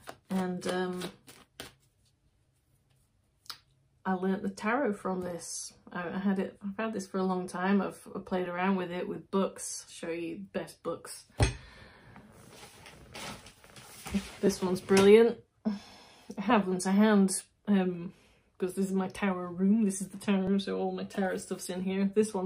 And um, I learnt the tarot from this. I, I had it, I've had this for a long time. I've, I've played around with it with books, show you best books. This one's brilliant. I have them to hand um, because this is my tower room. This is the tower, room, so all my tarot stuff's in here. This one's